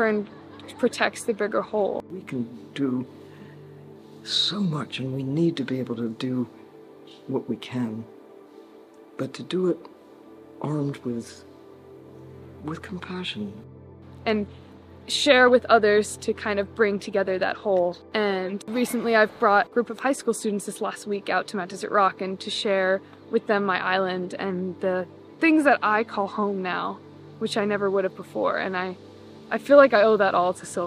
turn protects the bigger whole. We can do so much, and we need to be able to do what we can but to do it armed with with compassion and share with others to kind of bring together that whole. And recently I've brought a group of high school students this last week out to Mount Desert Rock and to share with them my island and the things that I call home now, which I never would have before. And I, I feel like I owe that all to